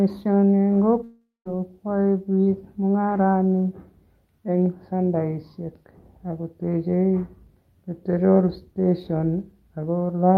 Boisioni eng kokwenyun, ko yae biik mungarani eng andaishek ako tuun keip petrol station ako oloto